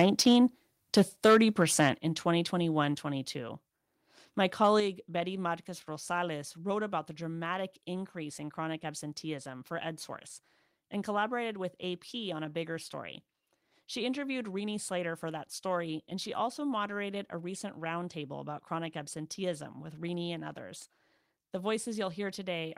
19 to 30% in 2021 22. My colleague Betty Marquez Rosales wrote about the dramatic increase in chronic absenteeism for EdSource and collaborated with AP on a bigger story. She interviewed Renee Slater for that story, and she also moderated a recent roundtable about chronic absenteeism with Renee and others. The voices you'll hear today